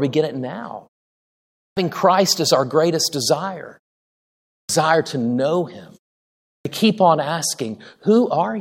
begin it now. Having Christ as our greatest desire, desire to know Him to keep on asking, Who are